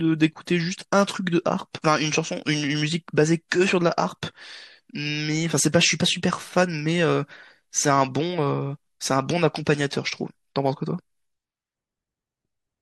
de d'écouter juste un truc de harpe. Enfin, une chanson, une, une musique basée que sur de la harpe mais enfin c'est pas, je suis pas super fan, mais euh, c'est un bon, euh, c'est un bon accompagnateur, je trouve. T'en penses quoi toi?